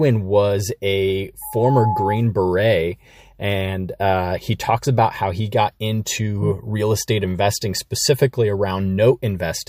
Edwin was a former Green Beret, and uh, he talks about how he got into real estate investing, specifically around note investing,